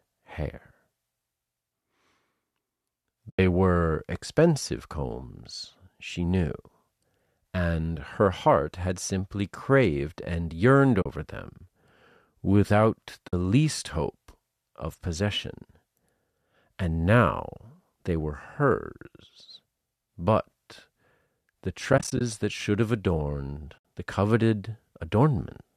hair. They were expensive combs, she knew, and her heart had simply craved and yearned over them without the least hope of possession. And now they were hers, but the tresses that should have adorned the coveted adornments